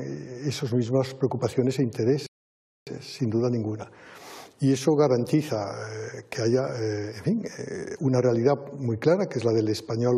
eh, esas mismas preocupaciones e intereses, sin duda ninguna. Y eso garantiza eh, que haya eh, una realidad muy clara, que es la del español